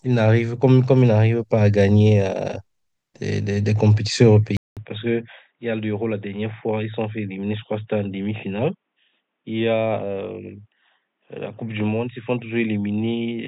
ils n'arrivent, comme, comme ils n'arrivent pas à gagner euh, des, des- des compétitions européennes parce que il y a l'Euro la dernière fois, ils sont fait éliminer, je crois que c'était en demi-finale. Il y a euh, la Coupe du Monde, ils font toujours éliminer